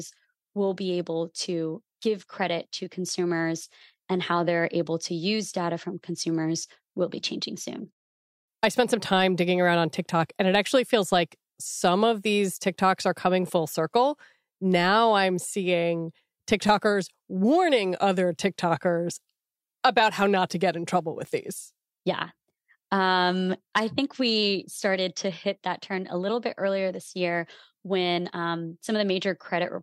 will be able to give credit to consumers and how they're able to use data from consumers will be changing soon. I spent some time digging around on TikTok, and it actually feels like some of these TikToks are coming full circle. Now I'm seeing TikTokers warning other TikTokers about how not to get in trouble with these. Yeah. Um, I think we started to hit that turn a little bit earlier this year when um, some of the major credit